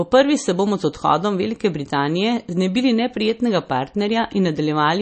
Po prvi se bomo z odhodom Velike Britanije znebili neprijetnega partnerja in nadaljevali